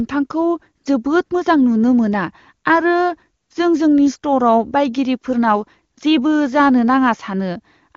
नोंथांखौ जोबोद मोजां नुनो मोना आरो जों जोंनि स्ट'रआव बायगिरिफोरनाव जेबो जानो नाङा सानो।